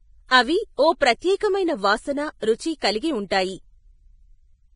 అవి ఓ ప్రత్యేకమైన వాసన రుచి కలిగి ఉంటాయి.